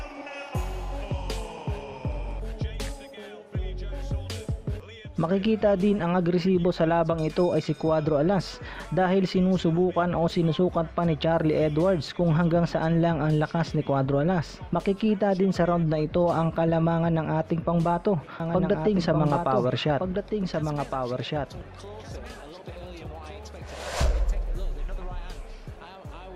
Makikita din ang agresibo sa labang ito ay si Cuadro Alas dahil sinusubukan o sinusukat pa ni Charlie Edwards kung hanggang saan lang ang lakas ni Cuadro Alas. Makikita din sa round na ito ang kalamangan ng ating pangbato pagdating sa mga power shot.